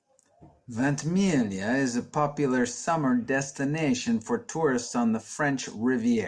Ventimiglia is a popular summer destination for tourists on the French Riviera.